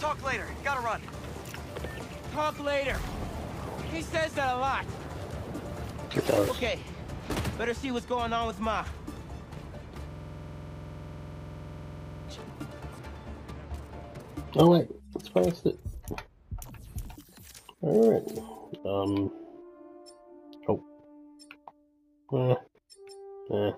talk later. Gotta run. Talk later. He says that a lot. Okay, better see what's going on with Ma. Oh wait, let's past it. Alright. Um. Oh. Eh. Eh.